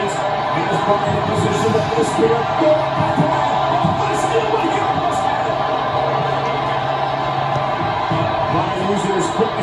and his body position of the spirit. Going by the way, I still wake up. Ryan his